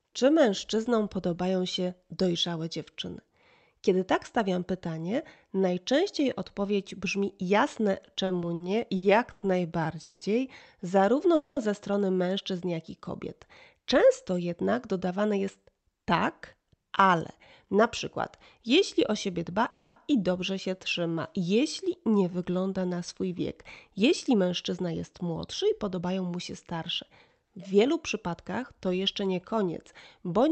czy mężczyznom podobają się dojrzałe dziewczyny. Kiedy tak stawiam pytanie, najczęściej odpowiedź brzmi jasne, czemu nie, jak najbardziej, zarówno ze strony mężczyzn, jak i kobiet. Często jednak dodawane jest tak, ale. Na przykład, jeśli o siebie dba i dobrze się trzyma, jeśli nie wygląda na swój wiek, jeśli mężczyzna jest młodszy i podobają mu się starsze, w wielu przypadkach to jeszcze nie koniec, bo